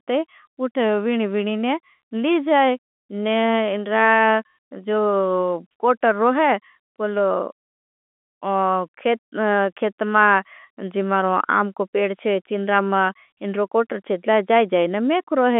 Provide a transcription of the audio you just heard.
ते उठे विनी। विनी ने ली जाए ने इन्रा जो कोटर रोहे पोलो। खेत खेत मां जी मारों आम को पेड़ छे चिन्रा। मां इन्रो कोटर छे ते लाई जाए जाए ने मेक रोहे